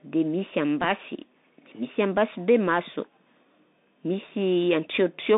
de misy ambasy, de misy ambasy be maso, misy antriotrioko,